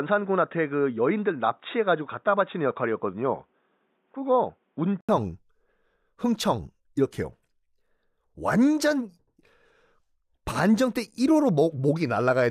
연산군한테 그 여인들 납치해가지고 갖다 바치는 역할이었거든요. 그거 운평, 흥청 이렇게요. 완전 반정 때 1호로 목, 목이 날아가야